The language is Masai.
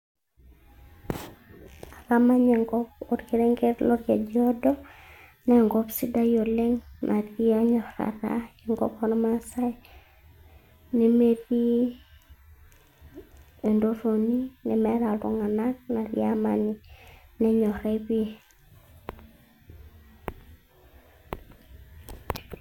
Amanya enkop olkerenge lolKejuado, naa enkop sidai oleng natii enyorata, enkop olmaasai, nemetii entoroni, nemeata iltung'ana, netii amani, nenyorrai pii.